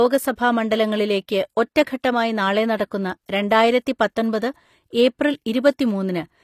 ലോകസഭാമണ്ഡലങ്ങളിലേക്ക് ഒറ്റഘട്ടമായി നാളെ നടക്കുന്ന രണ്ടായിരത്തിപത്തൊൻപത് ഏപ്രിൽ ഇരുപതിമൂന്നിന്